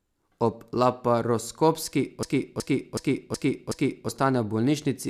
Ob laparoskopski ostane v bolnišnici